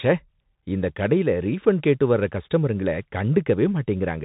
ச்சே! இந்தக் கடையில ரீஃபண்ட் கேட்டு வர்ற கஸ்டமருங்கள கண்டுக்கவே மாட்டேங்கறாங்க.